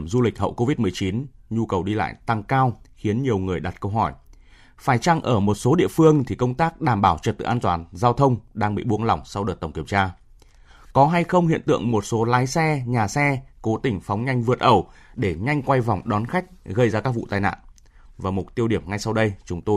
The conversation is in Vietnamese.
du lịch hậu Covid-19, nhu cầu đi lại tăng cao khiến nhiều người đặt câu hỏi. Phải chăng ở một số địa phương thì công tác đảm bảo trật tự an toàn giao thông đang bị buông lỏng sau đợt tổng kiểm tra? Có hay không hiện tượng một số lái xe, nhà xe cố tình phóng nhanh vượt ẩu để nhanh quay vòng đón khách gây ra các vụ tai nạn? và mục tiêu điểm ngay sau đây chúng tôi